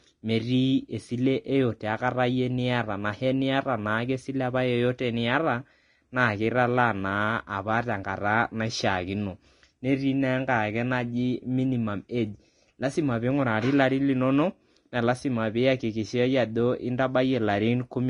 metii esile yeyote aikata niata na he eniata naake esile yeyote apa niata na kitalaa naa apa tenkata naishiakino. netii naa enkae naji minimum age lasima pingurari larrin linono naa lasima peyakikishai ajo intabayie ilarrin kumi